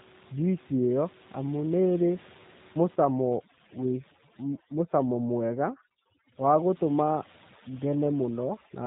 juici ĩo amu nĩĩrĩ mĩcamo mũcamo mwega wagũtũma ngene mũno